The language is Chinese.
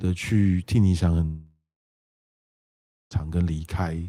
的去替你想很场跟离开